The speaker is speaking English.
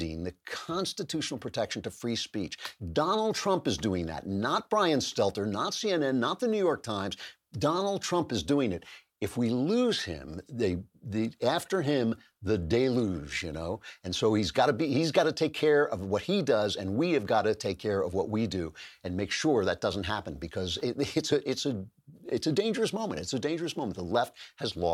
the constitutional protection to free speech. Donald Trump is doing that, not Brian Stelter, not CNN, not the New York Times. Donald Trump is doing it. If we lose him, they, the, after him, the deluge, you know? And so he's got to be, he's got to take care of what he does, and we have got to take care of what we do and make sure that doesn't happen because it, it's a, it's a, it's a dangerous moment. It's a dangerous moment. The left has